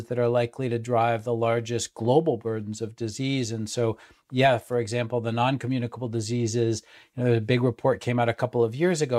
that are likely to drive the largest global burdens of disease. And so, yeah, for example, the non communicable diseases, you know, a big report came out a couple of years ago